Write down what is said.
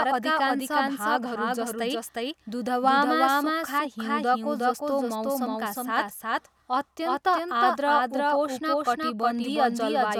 भारतका अधिकांश भागहरू जस्तै, दुधवामा सुक्खा हिउँदको जस्तो मौसमका साथ अत्यन्त आर्द्र उपोष्णकटिबन्धीय